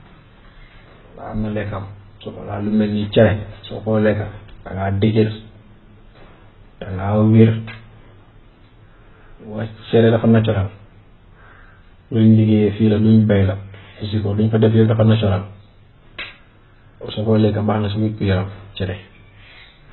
waa am na lekkam soo ko laa- lu mel ni cere soo koo lekka dangaa dëgër, dangaa wér. Waa cere dafa naturel lu ñu liggéeyee fii la, lu ñu béy la luñ fa def yëpp dafa naturel, soo koy lekk baax na si wér-gu-yaram cere